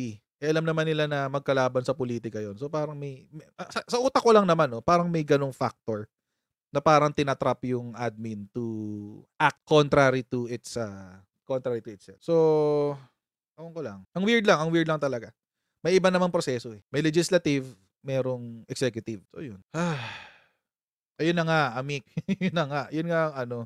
Eh, alam naman nila na magkalaban sa politika yon So, parang may, may ah, sa, sa utak ko lang naman, no, parang may ganong factor na parang tinatrap yung admin to act contrary to its, uh, contrary to itself. So, Ewan ko lang. Ang weird lang, ang weird lang talaga. May iba namang proseso eh. May legislative, merong executive. So yun. Ayun na nga, amik. yun na nga. Yun nga ano.